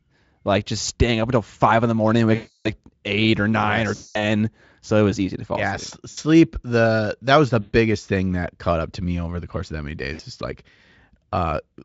like just staying up until five in the morning, waking eight or nine yes. or ten. So it was easy to fall yeah, asleep. S- sleep the that was the biggest thing that caught up to me over the course of that many days. Is like uh,